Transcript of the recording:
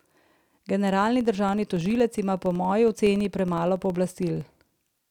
Generalni državni tožilec ima po moji oceni premalo pooblastil.